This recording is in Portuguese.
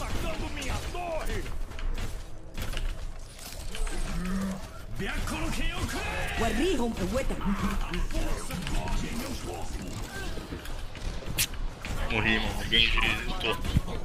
atacando minha torre! Morri, mano. Alguém de torre.